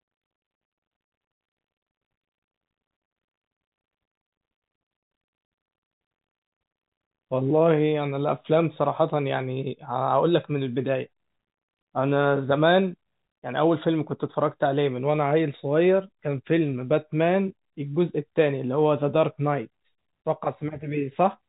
والله انا الافلام صراحه يعني هقول لك من البدايه انا زمان يعني اول فيلم كنت اتفرجت عليه من وانا عيل صغير كان فيلم باتمان الجزء الثاني اللي هو ذا دارك نايت اتوقع سمعت بيه صح